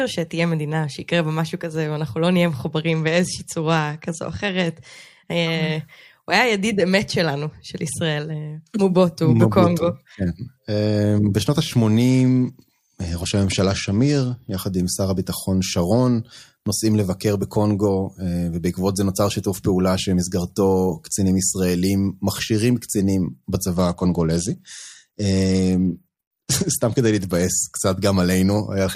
שתהיה מדינה שיקרה בה משהו כזה, ואנחנו לא נהיה מחוברים באיזושהי צורה כזו או אחרת. אה, הוא היה ידיד אמת שלנו, של ישראל, אה, מובוטו בקונגו. כן. אה, בשנות ה-80, ראש הממשלה שמיר, יחד עם שר הביטחון שרון, נוסעים לבקר בקונגו, ובעקבות זה נוצר שיתוף פעולה שבמסגרתו קצינים ישראלים מכשירים קצינים בצבא הקונגולזי. סתם כדי להתבאס קצת גם עלינו, על אה,